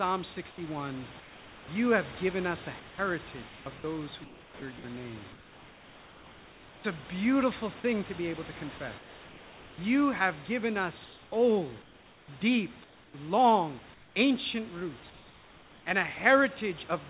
Psalm 61, You have given us a heritage of those who fear your name. It's a beautiful thing to be able to confess. You have given us old, deep, long, ancient roots and a heritage of